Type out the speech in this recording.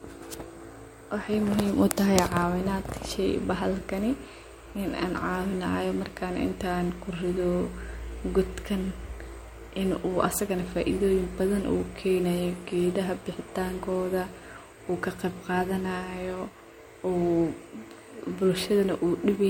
Waxay muhiim utahay cawinaad sheey bahalkani in an cawinayo marka intaan kuridho goodkan in asigana faidhoyiin badhan u keenayo geedha baxitankodha oo kaqeeb qadhanayo u bulshadhana u